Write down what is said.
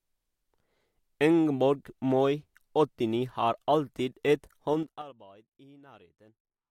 Ingeborg Moi (89) har alltid et håndarbeid i nærheten.